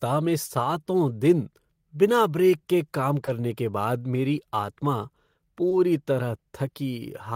में सातों दिन बिना ब्रेक के काम करने के बाद मेरी आत्मा पूरी तरह थकी